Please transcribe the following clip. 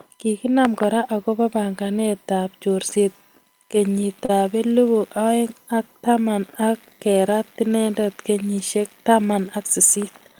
Ki kinam kora akobo panganet ab chorset kenyit ab elibu aeng ak taman ak kerat inendet kenyishek taman ak sisit.